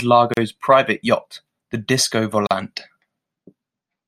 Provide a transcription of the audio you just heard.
Largo's private yacht, the "Disco Volante".